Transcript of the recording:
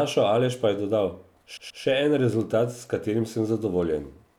Sašo Aleš pa je dodal: "Še en rezultat, s katerim sem zadovoljen.